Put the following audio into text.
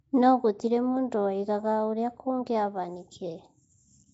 No gũtirĩ mũndũ woigaga ũrĩa kũngĩahanĩkire.